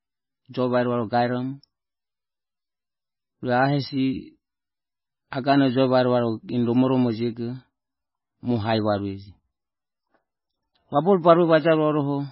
joe vaerovaruoho rue ae hesi agane jo e vaerovaruoho eni romoromo jego muoho aevarueje. Vabore barue vajarue oroho